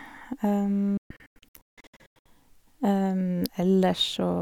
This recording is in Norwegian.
Ellers så...